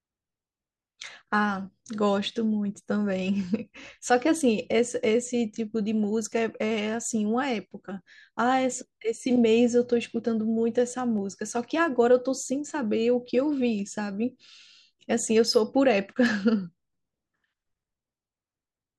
Ah, gosto muito também. Só que assim, esse, esse tipo de música é, é, assim, uma época. Ah, esse, esse mês eu tô escutando muito essa música. Só que agora eu tô sem saber o que eu vi, sabe? É Assim, eu sou por época.